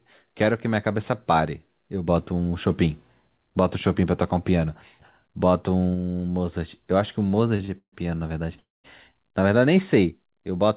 quero que minha cabeça pare. Eu boto um Chopin. Boto o Chopin pra tocar um piano. Boto um Mozart. Eu acho que o Mozart é piano, na verdade. Na verdade, nem sei. Eu boto